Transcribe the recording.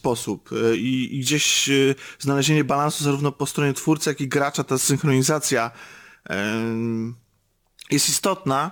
sposób e, i, i gdzieś e, znalezienie balansu zarówno po stronie twórcy, jak i gracza, ta synchronizacja jest istotna,